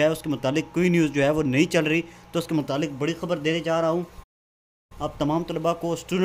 है उसके मतलब कोई न्यूज़ जो है वो नहीं चल रही तो उसके मतलब बड़ी खबर देने जा रहा हूँ आप तमाम तलबा को स्टूडेंट्स